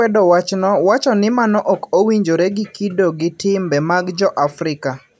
kwedo wachno wacho ni mano ok owinjore gi kido gi timbe mag jo Afrika.